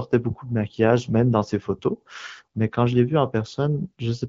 portait beaucoup de maquillage, même dans ses photos. Mais quand je l'ai vue en personne, je sais